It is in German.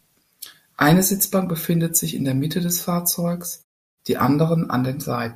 Eine Sitzbank befindet sich in der Mitte des Fahrzeugs, die anderen an den Seiten.